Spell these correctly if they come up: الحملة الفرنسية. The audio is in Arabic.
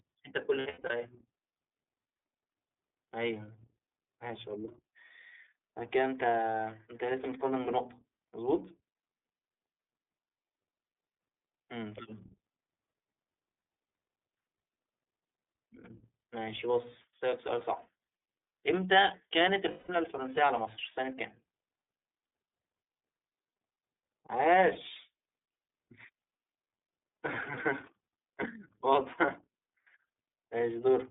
حتة في كل حتة ايوه ايوه عاش والله كده انت انت لسه متقدم بنقطة مظبوط؟ امم مم. ماشي بص اسألك سؤال صعب امتى كانت الحملة الفرنسية على مصر سنة كام عاش واضح ماشي دور